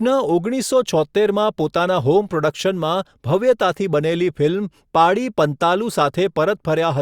ઓગણીસસો છોત્તેરમાં પોતાના હોમ પ્રોડક્શનમાં ભવ્યતાથી બનેલી ફિલ્મ 'પાડી પન્તાલુ' સાથે પરત ફર્યા